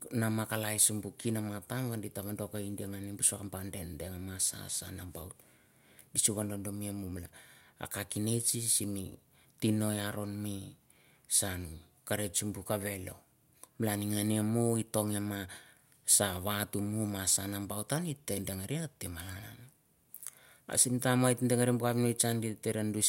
nah mah, kalai simba kihman wah tah ttoh tsang won dito vandok han dih han buh sok bah dengaderreh, mah sahsah nambaut. lh sokoh eh cacinist, simi timo ia ron mi sah mu kara. sim buh kah veh loh malan. Gan neh moh ih tomg eh mah savah xumula mah sah, sha nambaut yau eh dengereh buhan capnist han. Gite nanduh shi